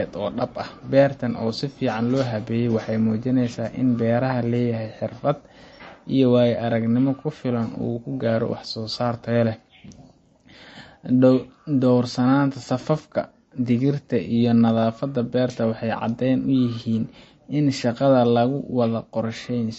oo dhab ah. Beertan si fiican loo habeeyey waxay muujinaysaa in beeralaha leeyahay xirfad iyo waayo-aragnimo ku filan oo uu ku gaaro wax-soo-saar tayo leh. Dhowrsanaanta safafka digirta iyo nadaafadda beerta waxay caddeyn u yihiin in shaqada lagu wado qorshe